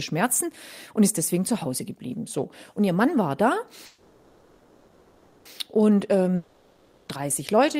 Schmerzen und ist deswegen zu Hause geblieben. So. Und ihr Mann war da und ähm, 30 Leute